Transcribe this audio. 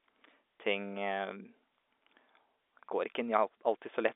Ting går ikke njal alltid så lett